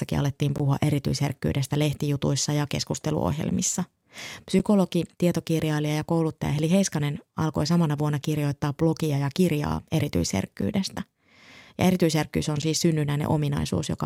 alettiin puhua erityisherkkyydestä lehtijutuissa ja keskusteluohjelmissa. Psykologi, tietokirjailija ja kouluttaja Heli Heiskanen alkoi samana vuonna kirjoittaa blogia ja kirjaa erityisherkkyydestä. Ja erityisherkkyys on siis synnynnäinen ominaisuus, joka